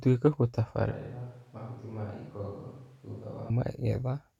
Gũtuĩka gũtabalĩla mahuti ma ikongo thutha wa magetha